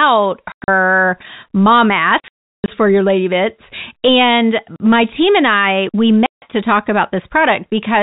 about her Ma Mask, which is for your lady bits. And my team and I, we met to talk about this product because